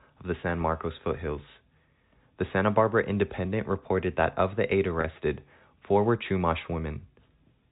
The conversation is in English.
of the San Marcos foothills. The Santa Barbara Independent reported that of the eight arrested, four were Chumash women.